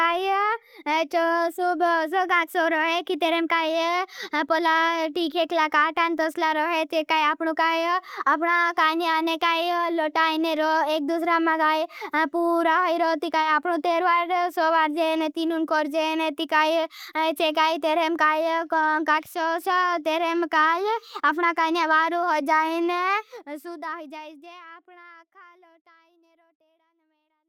काई, चो सो गाट सो रहे। की तेरें काई, पहला ठीक खेकला काठान तोसला रहे चे। काई, अपनो काई, अपना काईने आने काई, लोटाईने रो। एक दूसरा मगाई, पूरा है। रो तीकाई, अपनो तेरवार सोवार जेन। तीनुन कोर जेन तीकाई, चे का तेरें काई। काई सो सो, तेरें काई, अपना काईने वारु हो जाएने, सुधा हो जाएजे। अपना अखा लोटाईने रो तेड़ान, मेड़ान